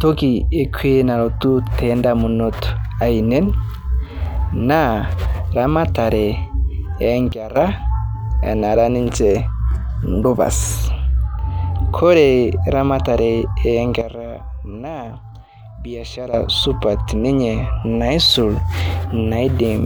ntoki ekwe nalotu tondamunot ainen naa ramatare enkeraa enara ninche ndupas Kore ramatare nkeraa naa biashara supat ninye naisul naidim